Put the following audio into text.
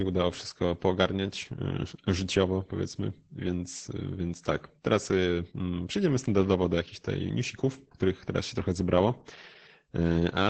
udało wszystko poogarniać życiowo, powiedzmy. Więc, więc tak, teraz mm, przejdziemy standardowo do jakichś tej newsików, których teraz się trochę zebrało. A